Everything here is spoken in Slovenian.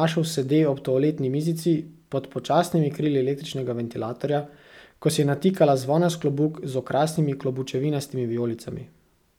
našel sede ob toaletni mizici, pod počasnimi krili električnega ventilatorja, ko si je natikala zvonast klobuk z okrasnimi klobučevinastimi vijolicami.